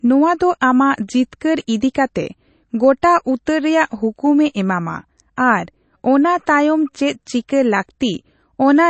ᱱᱚᱣᱟ ᱫᱚ ᱟᱢᱟᱜ ᱡᱤᱛᱠᱟᱹᱨ ᱤᱫᱤᱠᱟᱛᱮ ᱜᱚᱴᱟ ᱩᱛᱟᱹᱨ ᱨᱮᱭᱟᱜ ᱦᱩᱠᱩᱢᱮ ᱮᱢᱟᱢᱟ ᱟᱨ ᱚᱱᱟ ᱛᱟᱭᱚᱢ ᱪᱮᱫ ᱪᱤᱠᱟᱹ ᱞᱟᱹᱠᱛᱤ ᱚᱱᱟ